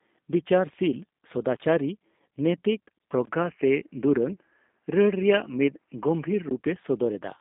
ᱵᱤᱪᱟᱨᱥᱤᱞ, ᱥᱚᱫᱟᱪᱟᱨᱤ, ᱱᱮᱛᱤᱠ ᱯᱨᱚᱜᱜᱟ ᱥᱮ ᱫᱩᱨᱟᱹᱝᱼᱨᱟᱹᱲ ᱨᱮᱭᱟᱜ ᱢᱤᱫ ᱜᱚᱢᱵᱷᱤᱨ ᱨᱩᱯ ᱮ ᱥᱚᱫᱚᱨ ᱮᱫᱟ ᱾